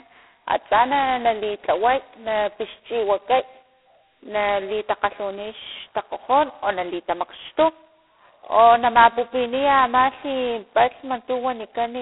atsa na- nali tlaway na pixchiwakay nali takgalhuni xtakgojon o nali tamakxtu o namapupiniya amalhi palhm tu wanikan